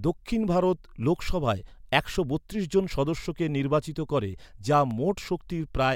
দক্ষিণ ভারত লোকসভায় একশো বত্রিশ জন সদস্যকে নির্বাচিত করে, যা মোট শক্তির প্রায়